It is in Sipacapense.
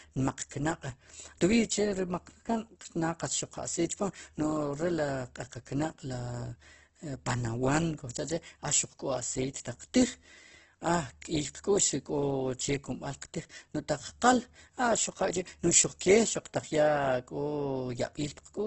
nmaq knaq' tob'iiyche ri nmaq knaq' naad xuq aceit chpom no'j re li q'eqa knaq' le panaguan kuj cha' che' a xuq k'o aceite taq qtiij a kk'iiy qk'u'xk'o che kumb'al qtij no'j taq qal a xuq qal k'chi' no'j xuq kee xuq taq yaa k'o yab'iil puq